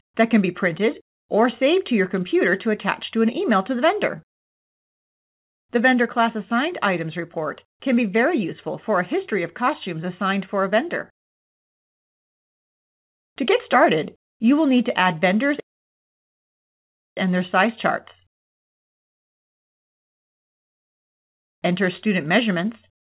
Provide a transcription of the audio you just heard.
that can be printed or saved to your computer to attach to an email to the vendor. The vendor class assigned items report can be very useful for a history of costumes assigned for a vendor. To get started, you will need to add vendors and their size charts. Enter student measurements.